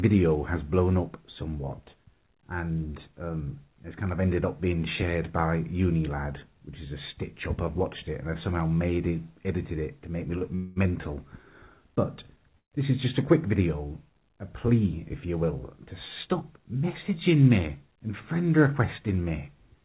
video has blown up somewhat, and um, it's kind of ended up being shared by Unilad, which is a stitch up. I've watched it, and I've somehow made it, edited it to make me look mental. But this is just a quick video, a plea, if you will, to stop messaging me and friend requesting me.